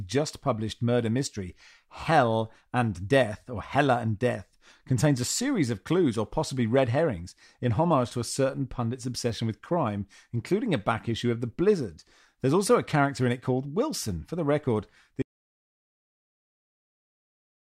just published murder mystery, Hell and Death, or Hella and Death, contains a series of clues or possibly red herrings in homage to a certain pundit's obsession with crime, including a back issue of The Blizzard. There's also a character in it called Wilson. For the record, this